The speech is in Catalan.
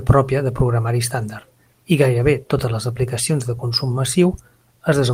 pròpia de programari estàndard, i gairebé totes les aplicacions de consum massiu es